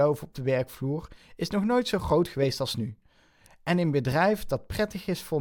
op de werkvloer is nog nooit zo groot geweest als nu. En een bedrijf dat prettig is voor